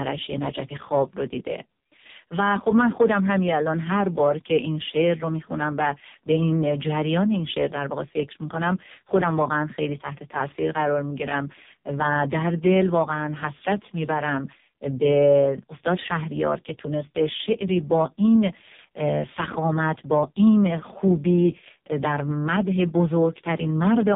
مرشی نجفی خواب رو دیده و خب من خودم همین الان هر بار که این شعر رو میخونم و به این جریان این شعر در واقع فکر میکنم خودم واقعا خیلی تحت تاثیر قرار میگیرم و در دل واقعا حسرت میبرم به استاد شهریار که تونسته شعری با این فخامت با این خوبی در مده بزرگترین مرد